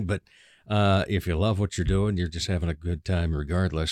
but uh, if you love what you're doing, you're just having a good time regardless,